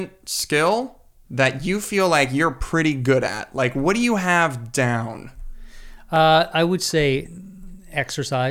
skill that you feel like you're pretty good at? Like, what do you have down? Uh, I would say exercise,